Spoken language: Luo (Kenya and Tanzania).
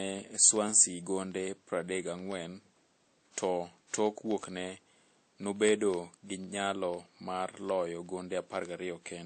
Swansea gonde 34,to tok wuokne nobedo gi nyalo mar loyo gonde 12 kende.